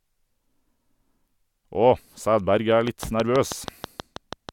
Åh, Sædberg er litt nervøs.